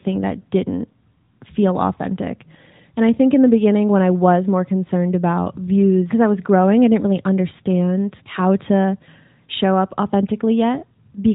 that didn't feel authentic. And I think in the beginning, when I was more concerned about views, because I was growing, I didn't really understand how to show up authentically yet